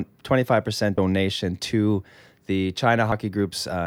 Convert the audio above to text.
25% donation to the China Hockey Group's uh,